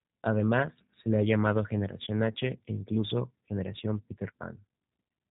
Además, se la ha llamado "generación H" e incluso "generación Peter Pan".